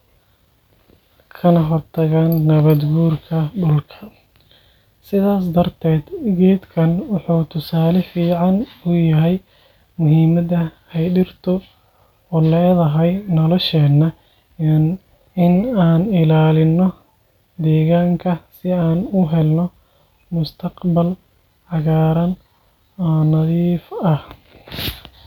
kana hortagaan nabaadguurka dhulka. Sidaas darteed, geedkan wuxuu tusaale fiican u yahay muhiimadda ay dhirtu u leedahay nolosheenna iyo in aan ilaalino deegaanka si aan u helno mustaqbal cagaaran oo nadiif ah.